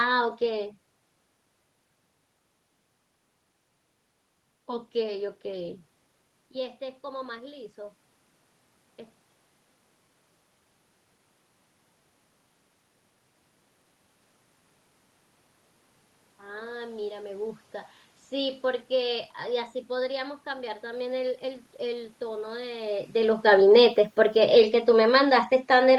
ah, ok, ok, ok. Y este es como más liso. Ah, mira, me gusta. Sí, porque ah, y así podríamos cambiar también el, el, el tono de, de los gabinetes, porque el que tú me mandaste están hermosos,